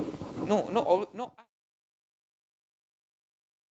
no not us only her she only got special treatment